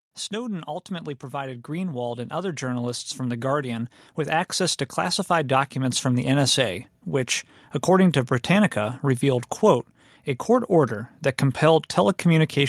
Snowden ultimately provided Greenwald and other journalists from The Guardian with access to classified documents from the NSA, which, according to Britannica, revealed, quote, a court order that compelled telecommunications